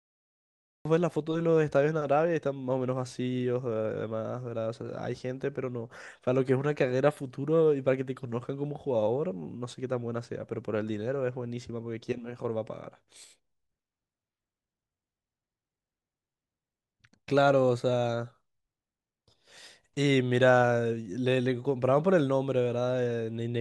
ves las fotos de los estadios en Arabia y están más o menos vacíos, eh, además, ¿verdad? O sea, hay gente, pero no. Para lo que es una carrera futuro y para que te conozcan como jugador, no sé qué tan buena sea, pero por el dinero es buenísima, porque ¿quién mejor va a pagar? Claro, o sea... Y mira, le, le compraban por el nombre, ¿verdad? Eh, Ney-